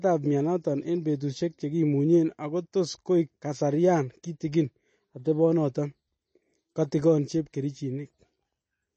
ab myanoton en betusiek chekimunyen ako tos koek kasarian kitikin atebonoton , katigon chepkerichinik .